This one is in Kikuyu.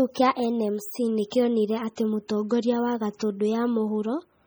kĩa NMC nĩ kĩonire atĩ mũtongoria wa Gatundu ya mũhuro ,